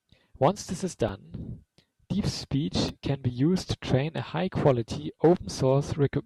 Once this is done, DeepSpeech can be used to train a high-quality open source